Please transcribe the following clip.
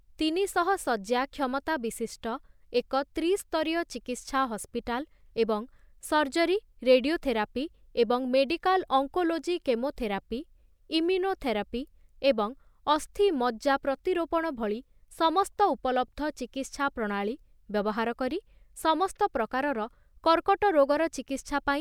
ତିନିଶହ ଶଯ୍ୟା କ୍ଷମତା ବିଶିଷ୍ଟ ଏକ ତ୍ରିସ୍ତରୀୟ ଚିକିତ୍ସା ହସ୍ପିଟାଲ୍ ଏବଂ ସର୍ଜରୀ, ରେଡିଓଥେରାପି ଏବଂ ମେଡିକାଲ୍ ଅଙ୍କୋଲୋଜି କେମୋଥେରାପି, ଇମ୍ୟୁନୋଥେରାପି ଏବଂ ଅସ୍ଥି ମଜ୍ଜା ପ୍ରତିରୋପଣ ଭଳି ସମସ୍ତ ଉପଲବ୍ଧ ଚିକିତ୍ସା ପ୍ରଣାଳୀ ବ୍ୟବହାର କରି ସମସ୍ତ ପ୍ରକାରର କର୍କଟ ରୋଗର ଚିକିତ୍ସା ପାଇଁ